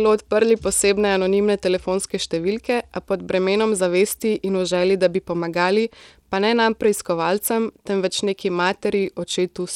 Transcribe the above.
odprli posebne anonimne telefonske številke, a pod bremenom zavesti in v želji, da bi pomagali, pa ne nam preiskovalcem, temveč neki materi, očetu,